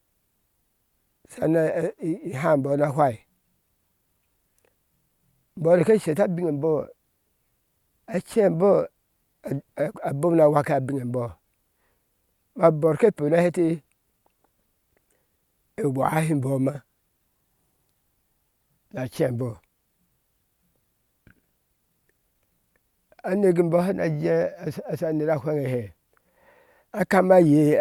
Shana ii hai emboɔ na fwai bɔɔ dike sheta biŋŋebɔɔ acebɔɔ a a bom na waka abinŋe embɔ a berke piu na hɛti ewahinbɔma na cenbɔ aneka bɔɔ hina jee ashe she anera fweŋe ehɛ akana yei